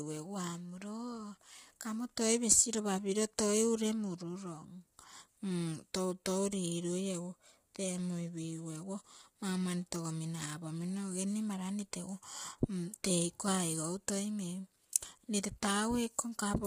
egu amuro oo kamo toi pesi lopa piro toi ure mururom, toutou rirui egu temuipigu mau mani togomino apomino, oge nne mara mne tegu tee iko aigou toi mei, mne tata egu eiko nka